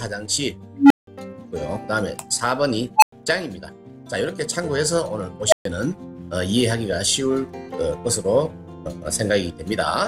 화장실 그다음에 4번이 닭장입니다. 자 이렇게 참고해서 오늘 보시면은 어, 이해하기가 쉬울 어, 것으로 어, 생각이 됩니다.